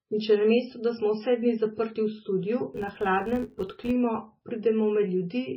In če namesto, da smo vse dni zaprti v studiu, na hladnem, pod klimo, pridemo med ljudi,